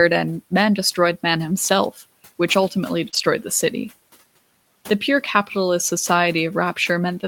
and man destroyed man himself, which ultimately destroyed the city. The pure capitalist society of Rapture meant that